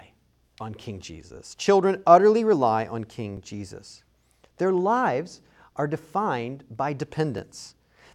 on King Jesus. Children utterly rely on King Jesus. Their lives are defined by dependence.